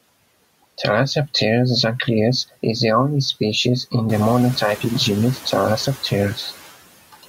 "Thalassopterus zancleus" is the only species in the monotypic genus Thalassopterus.